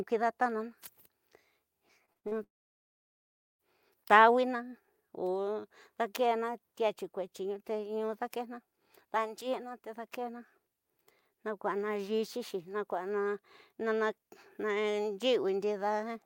kada tananu, nda tawino o dekena tia- tyi kuyini te ñu dakena, dan yisna te dakena, na kua dayityixi, nakuwana nan yuwi ndida